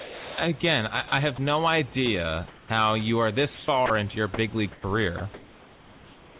again, I, I, have no idea how you are this far into your big league career,